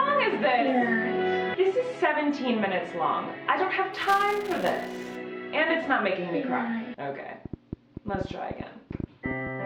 long is this? This is 17 minutes long. I don't have time for this. And it's not making me cry. Okay. Let's try again.